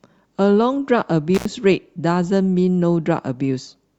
a long drug abuse rate doesn't mean no drug abuse